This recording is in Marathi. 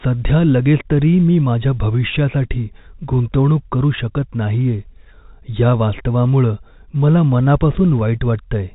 सध्या लगेच तरी मी माझ्या भविष्यासाठी गुंतवणूक करू शकत नाहीये या वास्तवामुळं मला मनापासून वाईट वाटतंय.